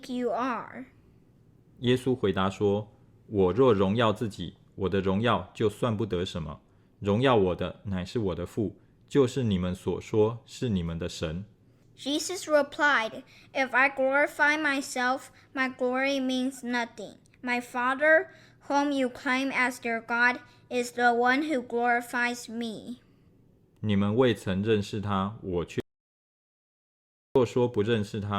you are？耶稣回答说：“我若荣耀自己，我的荣耀就算不得什么。荣耀我的乃是我的父，就是你们所说是你们的神。” Jesus replied, If I glorify myself, my glory means nothing. My Father, whom you claim as your God, is the one who glorifies me. 你们未曾认识他，我却若说不认识他，